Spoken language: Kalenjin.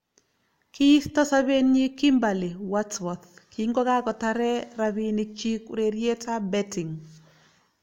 Kiisto sobenyi Kimberly Wadsworth kingokakotaree rabiinikchi urerietab betting .